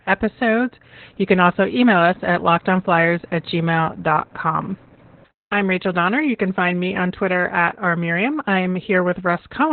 episodes. You can also email us at lockdownflyers at gmail.com. I'm Rachel Donner. You can find me on Twitter at rmiriam. I'm here with Russ Cohen,